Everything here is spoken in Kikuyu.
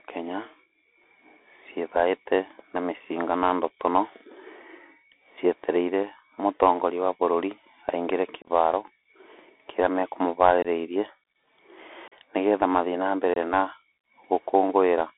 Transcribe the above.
Kenya, ciĩthaĩte na mĩcinga na ndotono, cietereire mũtongoria wa bũrũri aingĩre kĩbaro kĩrĩa mekũmũbarĩrĩirie, nĩgetha mathiĩ na mbere na gũkũngũĩra